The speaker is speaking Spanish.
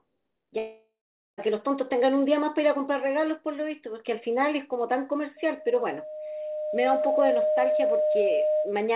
¿ya? que los tontos tengan un día más para ir a comprar regalos, por lo visto, porque al final es como tan comercial, pero bueno, me da un poco de nostalgia porque mañana